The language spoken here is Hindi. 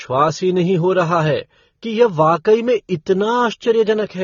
विश्वास ही नहीं हो रहा है कि यह वाकई में इतना आश्चर्यजनक